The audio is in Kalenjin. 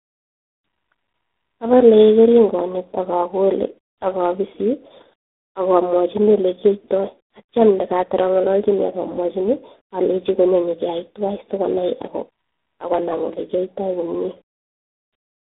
Apalee keringanik akakolee ak apisii akamwachinii olekiaitaii atya ndakatar angalalchinii akamwachinii alechii konyoo keaii tuwaii sikonaii akonam ole kiaitaii komiee